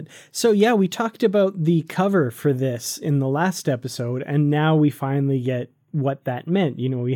So, yeah, we talked about the cover for this in the last episode, and now we finally get what that meant. You know, we